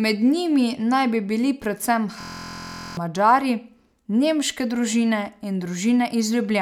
Med njimi naj bi bili predvsem Madžari, nemške družine in družine iz